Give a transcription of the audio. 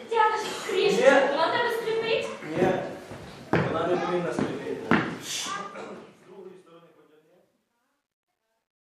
повинна стрілити. З другої сторони потягни.